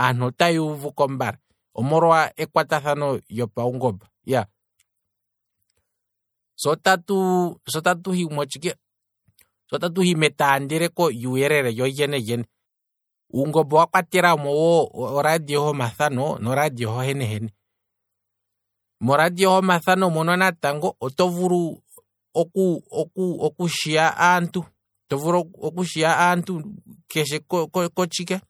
omolwa ekwatathano lyopaungomba, iyaa, se otatu hi motshike, se otatu hi metaandeleko lyuu yelele lyolyene lyene, uungomba owa kwatelamo oradio homa thano no radio ho hene hene, moradio homa thano natngo oto vulu oku- oku- oku shiya aantu, to vulu okushiya aantu ko- kotshike